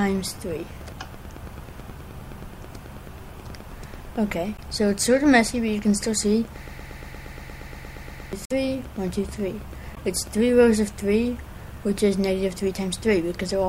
times 3. Okay, so it's sort of messy, but you can still see 3, 1, 2, 3. It's 3 rows of 3, which is negative 3 times 3, because they're all